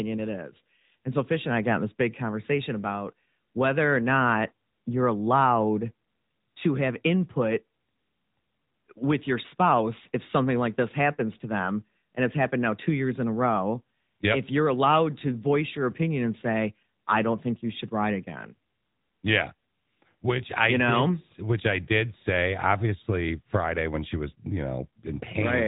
it is. And so Fish and I got in this big conversation about whether or not you're allowed to have input with your spouse if something like this happens to them. And it's happened now two years in a row. Yep. If you're allowed to voice your opinion and say, I don't think you should ride again. Yeah. Which I you know? did, which I did say obviously Friday when she was you know in pain. Right.